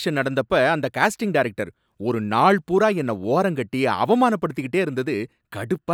நடந்தப்ப அந்த casting director ஒரு நாள் பூரா என்ன ஓரங்கட்டி அவமானப்படுத்திகிட்டே இருந்தது கடுப்பா